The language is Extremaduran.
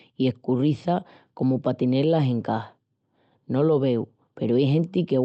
i escurrizas comu pa tené-las en cas. No lo veu peru ai genti que,